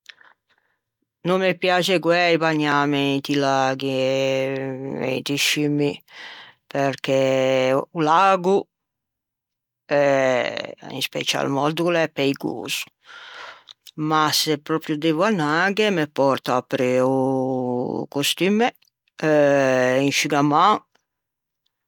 no me piaxe guæi bagnâme inti laghi e inti sciummi perché o lago in special mòddo o l'é peigôso ma se proprio devo anâghe me pòrto appreu o costumme un sciugaman